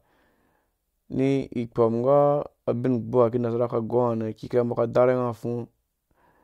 ni ikpɔm nggu abin ugbanwa aki unasara akika gɔnga narɛ akikɛ aki idarhanga afũ